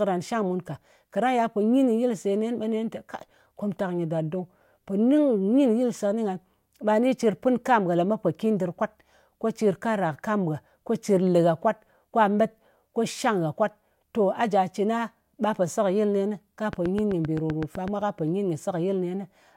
karan shang mun ka. Kaɗa yal po nyin kɨ yɨlse nen, ɓe nen te, ka, komtak nyɨ dar dung. Po ni kɨ nyin kɨ yɨlse nyɨ ɗa ɓe pò lɨ kɨnɨ te, komtak nyɨ ɗàr dung. Ɓa ni cir pɨn kam ngha lemet pokin ndɨr kwat. Ko cir kara kam ngha, ko cir le gha kwat, ka met ko shang gha kwat. To a jà cɨn a, ɓa pò seyɨl nenni, ka po nyin kɨ mbì ròt-ròt fa mwa, ka po nyin kɨ sekɨyɨl nen.